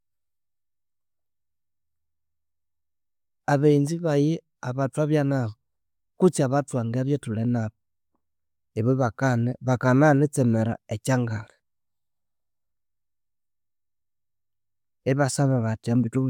abaghenzibaye abathwabyanabo kutsi abathwangabya ithuninabo, ibobakaghana banganaghana eritsemera ekyangalhi ibasababathi ambu ithwabosi